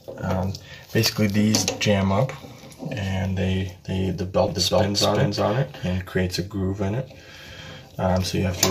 um, basically these jam up and they, they the belt spins on it and creates a groove in it. Um, so you have to